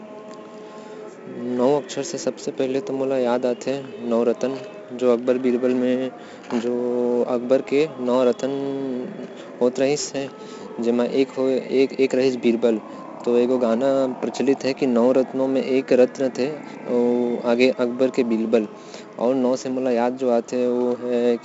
नौ से मोके नवरत्न के याद आथे जो अकबर के रहिन। जेकर में से एक ठो बीरबल रहिस। नौ हर एक संख्या वाला मन म सब्बो बड़का संख्या हवे। अउ कुछ तो संख्या चार से मोके नही